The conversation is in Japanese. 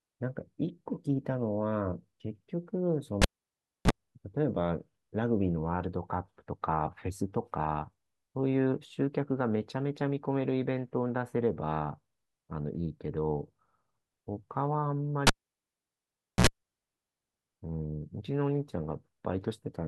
なんか一個聞いたのは、結局、その、例えばラグビーのワールドカップとか、フェスとか、そういう集客がめちゃめちゃ見込めるイベントを出せれば、あの、いいけど、他はあんまうん、うちのお兄ちゃんがバイトしてた